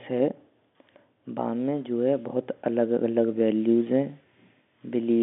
है। बामे हो जाइ बहुत अलग अलग वैल्यूज हैं बिलीफ़